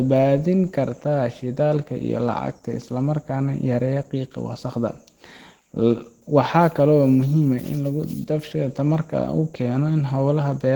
badbaadin kartaa shidaalka iyo lacagta, isla markaana yareysa qiiqa wasakhda. Waxaa kaloo muhiim ah in isku dhafka tamarta uu keeno in hawlaha